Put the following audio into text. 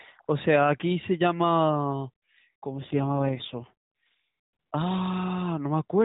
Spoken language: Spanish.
O sea, aquí se llama, ¿cómo se llamaba eso? Ah, no me